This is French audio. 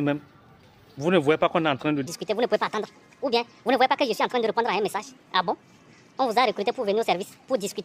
même, vous ne voyez pas qu'on est en train de discuter, vous ne pouvez pas attendre. Ou bien, vous ne voyez pas que je suis en train de répondre à un message. Ah bon On vous a recruté pour venir au service, pour discuter,